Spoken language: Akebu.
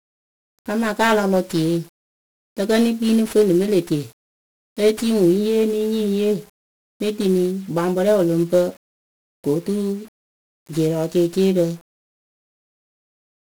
amaa ka ala lɔ tiee lǝ kǝ nɨ kpii nɨ fɨ nɨ mɨ lë tie e tii ŋwɨ eyee eni nyɨŋ yee nɨ tyini wɨkpaŋkpǝ rɛ wɨ lɨŋ pǝ ko oturu dielɔceeceerǝ.